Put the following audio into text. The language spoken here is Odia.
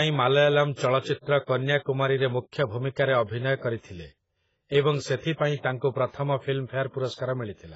ପାଇଁ ମାଲୟାଲମ ଚଳଚ୍ଚିତ୍ର 'କନ୍ୟାକୁମାରୀ'ରେ ମୁଖ୍ୟ ଭୂମିକାରେ ଅଭିନୟ କରିଥିଲେ, ଏବଂ ସେଥିପାଇଁ ତାଙ୍କୁ ପ୍ରଥମ ଫିଲ୍ମଫେୟାର ପୁରସ୍କାର ମିଳିଥିଲା ।